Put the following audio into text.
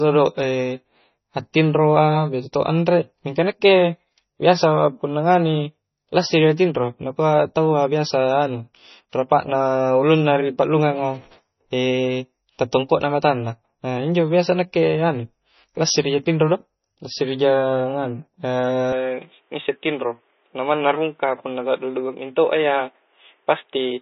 todo a tinro a biasa to anrek, mingka nakke biasa punna nganui lassiri a tinro, nakua taua biasa anu rapak na ulunna ri paklungang a tattongkok na matang na, injo biasa anu lassirija tinro do, lassiri ja nganu ngissek tinro namanna rungka punna takdukduk mintodo a ia pasti